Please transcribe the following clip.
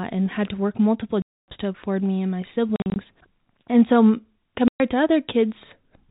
and had to work multiple jobs to afford me and my siblings. And so compared to other kids,